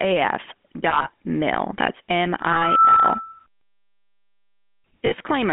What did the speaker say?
us.af.mil. That's M I L. Disclaimer